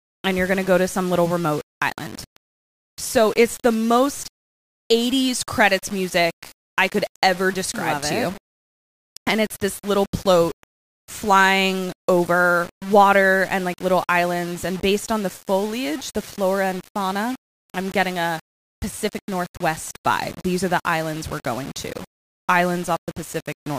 and you're going to go to some little remote island. So it's the most 80s credits music I could ever describe Love to it. you. And it's this little float flying over water and like little islands. And based on the foliage, the flora and fauna, I'm getting a Pacific Northwest vibe. These are the islands we're going to, islands off the Pacific